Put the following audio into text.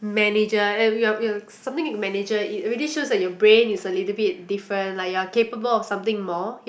manager you like you like something in manager it really shows that your brain is a little bit different like you are capable of something more you